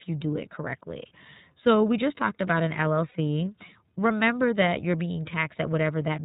you do it correctly. So we just talked about an LLC. Remember that you're being taxed at whatever that